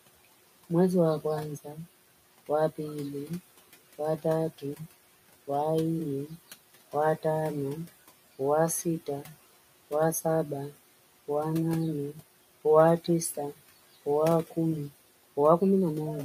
Mwezu wa kwanza wa bili, wa tatu, wa ini, wa tami, wa sita, wa saba, wa nani, wa tisa, wa kuni, wa kuminamunga,